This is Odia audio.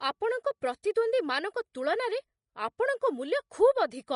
ଆପଣଙ୍କ ପ୍ରତିଦ୍ୱନ୍ଦ୍ୱୀମାନଙ୍କ ତୁଳନାରେ ଆପଣଙ୍କ ମୂଲ୍ୟ ଖୁବ୍ ଅଧିକ।